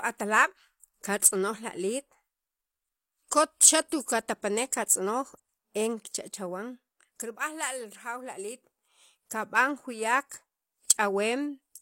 atalaab' katz'onoj li aliit kot xatapanaq katz'onoj een kicha' chawan kirb'aj la rajaaw li aliit kab'an juyak ch'aweem